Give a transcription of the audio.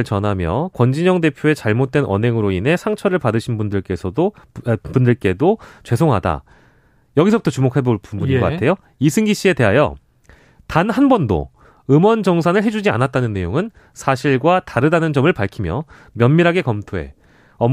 전하며 권진영 대표의 잘못된 언행으로 인해 상처를 받으신 분들께서도 아, 분들께도 죄송하다. 여기서부터 주목해 볼 부분인 예. 것 같아요. 이승기 씨에 대하여 단 한 번도 음원 정산을 해주지 않았다는 내용은 사실과 다르다는 점을 밝히며 면밀하게 검토해 업무